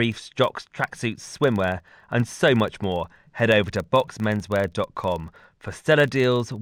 briefs, jocks, tracksuits, swimwear, and so much more, head over to boxmenswear.com for stellar deals,